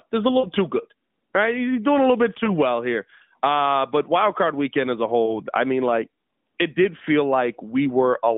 This is a little too good. Right? He's doing a little bit too well here. Uh, but wild card weekend as a whole, I mean, like it did feel like we were a